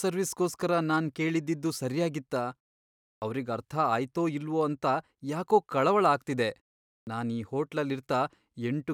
ಸರ್ವಿಸ್ಗೋಸ್ಕರ ನಾನ್ ಕೇಳಿದ್ದಿದ್ದು ಸರ್ಯಾಗಿತ್ತಾ, ಅವ್ರಿಗ್ ಅರ್ಥ ಆಯ್ತೋ ಇಲ್ವೋ ಅಂತ ಯಾಕೋ ಕಳವಳ ಆಗ್ತಿದೆ, ನಾನ್ ಈ ಹೋಟ್ಲಲ್ ಇರ್ತಾ ಎಂಟು